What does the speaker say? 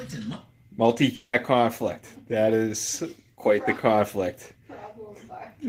and. Mu multi cat conflict. That is quite the conflict problem barking.